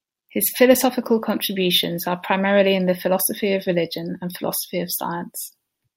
His philosophical contributions are primarily in the philosophy of religion and philosophy of science.